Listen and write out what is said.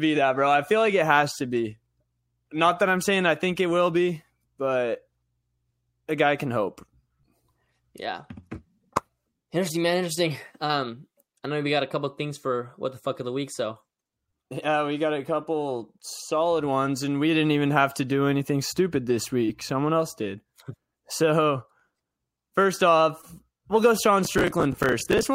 be that, bro. I feel like it has to be. Not that I'm saying I think it will be, but a guy can hope. Yeah. Interesting, man. Interesting. Um, I know we got a couple things for what the fuck of the week, so yeah, we got a couple solid ones, and we didn't even have to do anything stupid this week. Someone else did. So, first off, we'll go Sean Strickland first. This